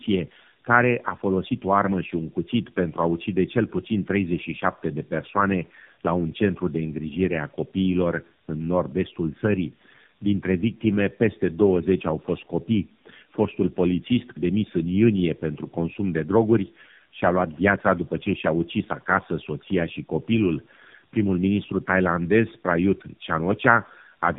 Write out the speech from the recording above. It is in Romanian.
care a folosit o armă și un cuțit pentru a ucide cel puțin 37 de persoane la un centru de îngrijire a copiilor în nord-estul țării. Dintre victime, peste 20 au fost copii. Fostul polițist, demis în iunie pentru consum de droguri, și-a luat viața după ce și-a ucis acasă soția și copilul. Primul ministru tailandez Prayut Chanocha a